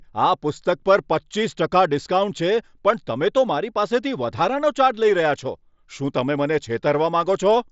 આ પુસ્તક પર પચીસ ટકા ડિસ્કાઉન્ટ છે પણ તમે તો મારી પાસેથી વધારાનો ચાર્જ લઈ રહ્યા છો. શું તમે મને છેતરવા માંગો છો?